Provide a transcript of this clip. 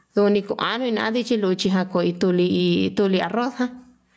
Nduni ku anuu nduni chiluchi ján, koi tuli arroz jan.